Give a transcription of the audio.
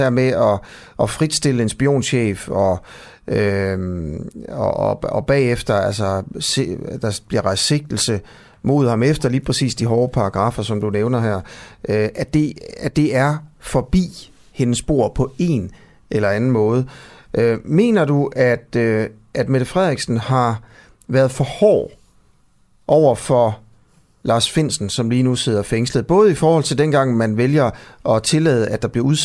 her med at, at fritstille en spionchef og Øhm, og, og, og bagefter, altså, se, der bliver rejst sigtelse mod ham efter lige præcis de hårde paragrafer, som du nævner her, øh, at, det, at det er forbi hendes spor på en eller anden måde. Øh, mener du, at, øh, at Mette Frederiksen har været for hård over for Lars Finsen, som lige nu sidder fængslet, både i forhold til dengang, man vælger at tillade, at der bliver